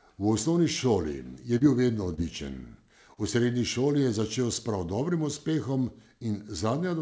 V osnovni šoli je bil vedno odličen, v srednji šoli je začel s prav dobrim uspehom in zadnja dva